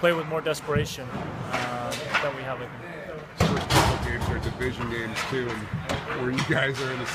play with more desperation uh, than we have. First couple games are division games too, and where you guys are in the